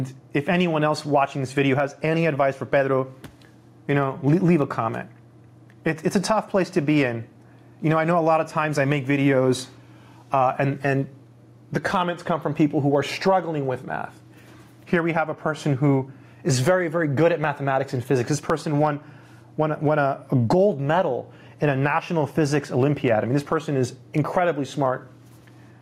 if anyone else watching this video has any advice for Pedro, you know, leave a comment. it's a tough place to be in. You know, I know a lot of times I make videos uh, and, and the comments come from people who are struggling with math. Here we have a person who is very, very good at mathematics and physics. This person won, won, won a, a gold medal in a national physics Olympiad. I mean, this person is incredibly smart.